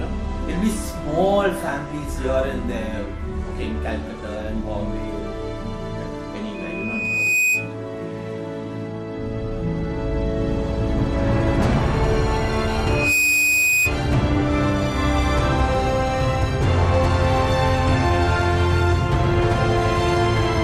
know, there'll be small families here and there จริงการเจริญพอมี